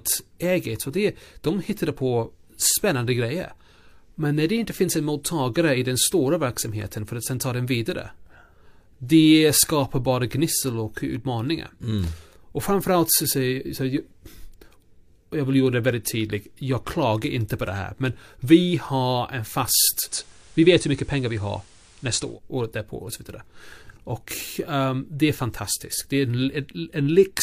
eget. Så det, de hittade på spännande grejer. Men när det inte finns en mottagare i den stora verksamheten för att sen ta den vidare. Det skapar bara gnissel och utmaningar. Mm. Och framförallt så säger så, jag, jag vill göra det väldigt tydligt. Jag klagar inte på det här. Men vi har en fast... Vi vet hur mycket pengar vi har nästa år, året därpå och så vidare. Och um, det är fantastiskt. Det är en, en, en lyx